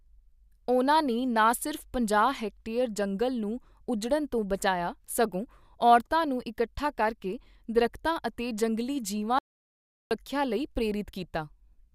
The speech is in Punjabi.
ਉਨ੍ਹਾਂ ਨੇ ਨਾ ਸਿਰਫ਼ ਪੰਜਾਹ ਹੈਕਟੇਅਰ ਜੰਗਲ ਨੂੰ ਉਜੜਣ ਤੋਂ ਬਚਾਇਆ ਸਗੋਂ ਔਰਤਾਂ ਨੂੰ ਇਕੱਠਾ ਕਰਕੇ ਦਰੱਖਤਾਂ ਅਤੇ ਜੰਗਲੀ ਜੀਵਾਂ ਸੁਰੱਖਿਆ ਲਈ ਪ੍ਰੇਰਿਤ ਕੀਤਾ।